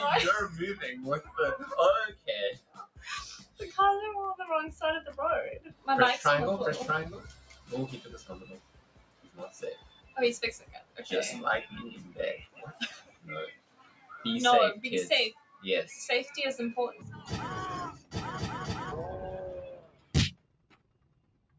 how you're moving with the. Okay wrong side of the road. My press bike's triangle, on the floor. press triangle. Oh, he took his helmet off. He's not safe. Oh, he's fixing it. Okay. Just like me in bed. no. Be no, safe. No, be kids. safe. Yes. Safety is important.